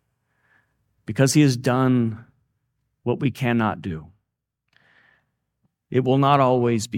because he has done what we cannot do, it will not always be